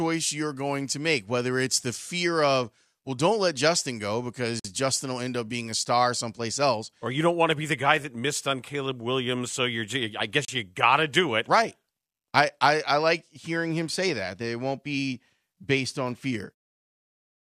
choice you're going to make, whether it's the fear of, well, don't let Justin go because Justin will end up being a star someplace else. Or you don't want to be the guy that missed on Caleb Williams, so you're, I guess you got to do it. Right. I, I, I like hearing him say that. they won't be based on fear. I like